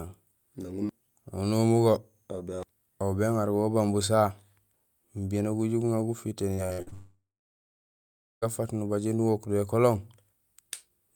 nang unomu go, aw ŋarwo ubang busaha imbi nak uju guŋa gufitéén yaŋi gafaat nubajé nuwook do ékolong,